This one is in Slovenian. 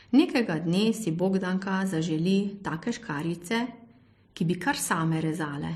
Nekega dne si Bogdanka zaželi take škarjice, ki bi kar same rezale.